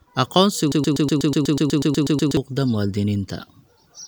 Aqoonsigu xuquuqda muwaadiniinta.